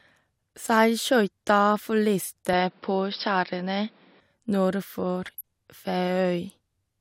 Seilskøyta forliste på skjærene nord for Feøy.